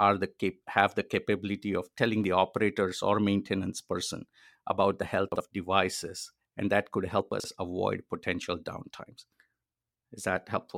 are the cap- have the capability of telling the operators or maintenance person about the health of devices and that could help us avoid potential downtimes is that helpful